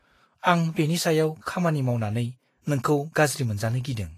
आं बेनि सायाव खामानि मावनानै नोंखौ गाज्रि मोनजानो गिदों।